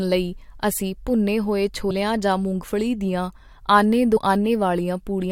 ਲਈ ਅਸੀਂ ਭੁੰਨੇ ਹੋਏ ਛੋਲਿਆਂ ਜਾਂ ਮੁੰਗਫ਼ਲੀ ਦੀਆਂ ਆਨੇ-ਦੋ-ਆਨੇ ਵਾਲੀਆਂ ਪੁੜੀਆਂ